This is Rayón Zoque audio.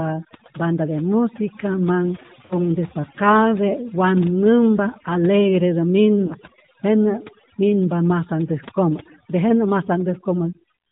banda de musica manh ponhtäjpa kape', wan'nämpa, alegretä minpa, jenä' minpa masantäjkojmä, tejenä masantäjkojmä